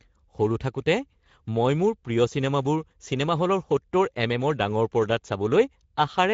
সৰু থাকোতে মই মোৰ প্ৰিয় চিনেমাবোৰ চিনেমা হলৰ সত্তৰ এমএম-ৰ ডাঙৰ পৰ্দাত চাবলৈ আশাৰে